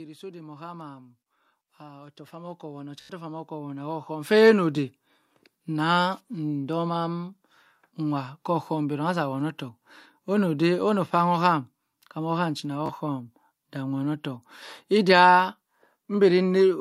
soh mo hama ah ochatok ohum faa noh dey nnah ndomah nwanu ohum bi rong aza wonotok onoh dey oni okpangn. Ham kam oham nnchina ohum nza wonotok iddia mberine